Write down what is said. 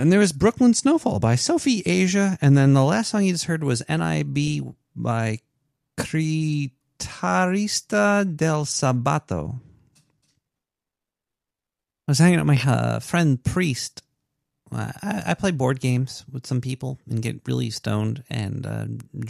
And there was Brooklyn Snowfall by Sophie Asia. And then the last song you just heard was NIB by Critarista del Sabato. I was hanging out with my uh, friend Priest. I, I, play board games with some people and get really stoned and uh,